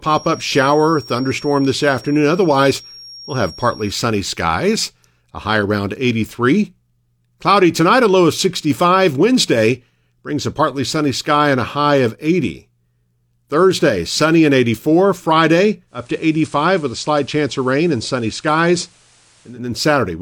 pop up shower, thunderstorm this afternoon. Otherwise, we'll have partly sunny skies, a high around 83. Cloudy tonight, a low of 65. Wednesday brings a partly sunny sky and a high of 80. Thursday, sunny and 84. Friday, up to 85 with a slight chance of rain and sunny skies. And then Saturday,